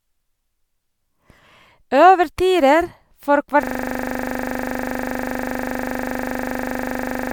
Ouverturer for